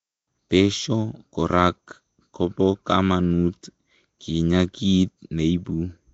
besho korak kobokamanut kinyaa kiit neibu